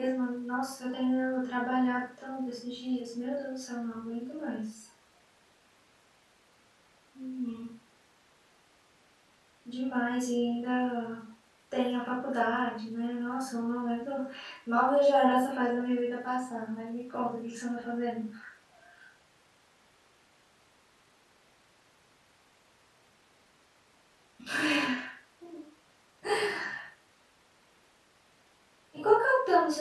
mesmo. Nossa, eu tenho trabalhado tanto esses dias. Meu Deus do céu, eu não aguento mais. Uhum. Demais, e ainda tem a faculdade, né? Nossa, eu não aguento. Mal vejo a hora dessa fase da minha vida passar. Mas me conta, o que que você anda fazendo? E qual que é o tema do seu